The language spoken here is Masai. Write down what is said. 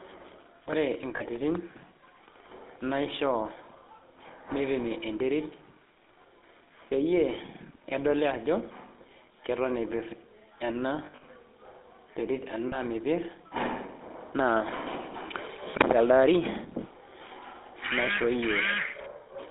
Ore inkatitin naishoo meipimi enterit peyie edoli ajo keton epir anaa mepir, naa elde ari, naishooyoe